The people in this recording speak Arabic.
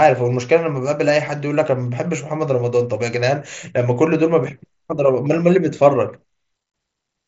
عارف والمشكله لما بقابل اي حد يقول لك انا ما بحبش محمد رمضان طب يا جدعان لما كل دول ما بيحبوا محمد رمضان امال مين اللي بيتفرج